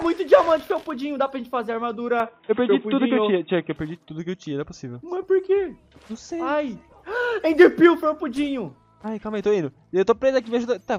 muito diamante, pudim. Dá pra gente fazer armadura. Eu perdi tudo que eu tinha. Jack, eu perdi tudo que eu tinha. Não é possível. Mas por quê? Não sei. Ai. Enderpeel, felpudinho. Ai, calma aí, tô indo. Eu tô preso aqui, me ajuda. Tá,